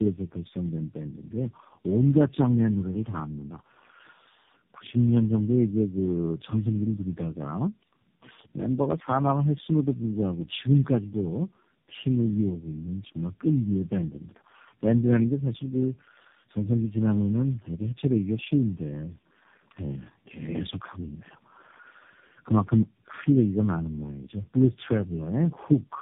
결성된 밴드인데요. 온갖 장르의 노래를 다 합니다. 90년 정도에 이제 그 전성기를 누리다가 멤버가 사망을 했음에도 불구하고 지금까지도 팀을 이어오고 있는 정말 끈기의 밴드입니다. 밴드라는 게 사실 그 전성기 지나면은 되게 해체되기가 쉬운데 예, 계속 하고 있네요. 그만큼 할 얘기가 많은 모양이죠. 블루스 트래블러의 훅.